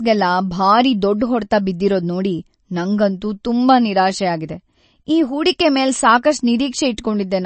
ಭಾರೀ ದೊಡ್ಡ್ ಹೊಡ್ತ ಬಿದ್ದಿರೋದ್‌ ನೋಡಿ ನಂಗಂತೂ ತುಂಬಾ ನಿರಾಶೆ ಆಗಿದೆ. ಈ ಹೂಡಿಕೆ ಮೇಲೆ ಸಾಕಷ್ಟ್ ನಿರೀಕ್ಷೆ ಇಟ್ಕೊಂಡಿದ್ದೆ